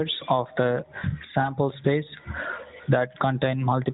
of the sample space that contain multiple